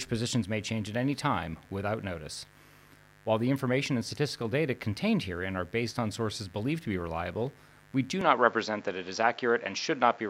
positions may change at any time without notice. While the information and statistical data contained herein are based on sources believed to be reliable, we do not represent that it is accurate and should not be